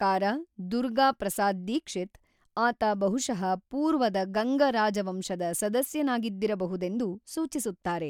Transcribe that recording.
ದುರ್ಗಾ ಪ್ರಸಾದ್ ದೀಕ್ಷಿತ್, ಆತ ಬಹುಶಃ ಪೂರ್ವದ ಗಂಗ ರಾಜವಂಶದ ಸದಸ್ಯನಾಗಿದ್ದಿರಬಹುದೆಂದು ಸೂಚಿಸುತ್ತಾರೆ.